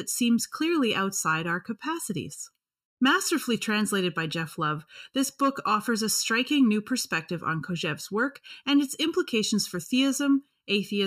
that seems clearly outside our capacities. Masterfully translated by Jeff Love, this book offers a striking new perspective on Kojève's work and its implications for theism, atheism,